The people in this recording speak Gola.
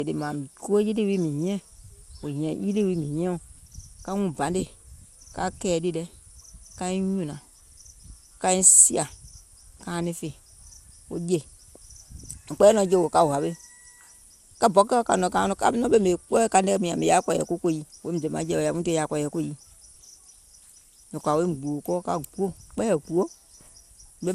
yilì wii kaiŋ banè, ka kɛ̀ɛ̀ ɗì lɛ kaiŋ nyùnȧŋ kaiŋ sìȧ kauŋ niŋ fè wo jè, wò kpɛɛyɛ̀ nɔŋ jèe wò ka wò hawe, wɔŋ bɔkèɔ kȧnɔ̀ɔŋ, ka ɓɛɛ ɓèmè kpoòɛ mìŋ yaȧ kɔ̀ɔ̀yɛ̀ koyiì wòim dè maŋjɛ̀wɛ, wò kɔ̀ȧ woim gbùwò kɔɔ ka guò, mìŋ kpɛɛyɛ̀ gùo mìŋ